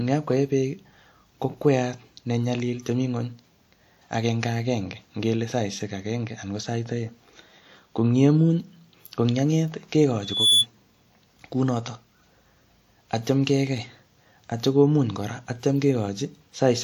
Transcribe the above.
Eng yapkoee beek, kokweat ne nyalil che mii ng'uny, agenge agenge. Ngele saishek agenge anan ko sait aeng. Ko eng yemuny, ko eng yanget, kekochi kokeny kunotok. Atyam kekei, atyam komuny kora. Atyam kekochi saishek